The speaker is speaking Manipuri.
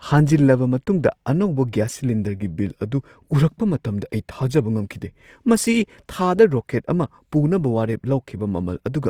ꯍꯥꯟꯖꯤꯟꯂꯕ ꯃꯇꯨꯡꯗ ꯑꯅꯧꯕ ꯒ꯭ꯌꯥꯁ ꯁꯤꯂꯤꯟꯗꯔꯒꯤ ꯕꯤꯜ ꯑꯗꯨ ꯎꯔꯛꯄ ꯃꯇꯝꯗ ꯑꯩ ꯊꯥꯖꯕ ꯉꯝꯈꯤꯗꯦ ꯫ ꯃꯁꯤ ꯊꯥꯗ ꯔꯣꯀꯦꯠ ꯑꯃ ꯄꯨꯅꯕ ꯋꯥꯔꯦꯞ ꯂꯧꯈꯤꯕ ꯃꯃꯜ ꯑꯗꯨꯒ